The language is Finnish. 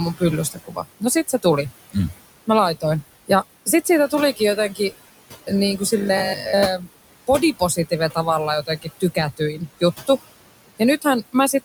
mun pyllystä kuva. No sit se tuli. Mm. Mä laitoin. Ja sit siitä tulikin jotenkin niin kuin silleen ähm, bodypositive tavalla jotenkin tykätyin juttu. Ja nythän mä sit